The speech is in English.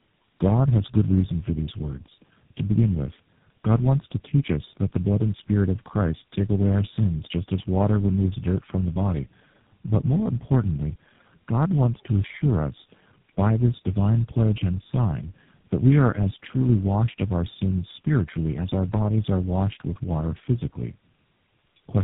God has good reason for these words. To begin with, God wants to teach us that the blood and spirit of Christ take away our sins just as water removes dirt from the body. But more importantly, God wants to assure us, by this divine pledge and sign, that we are as truly washed of our sins spiritually as our bodies are washed with water physically.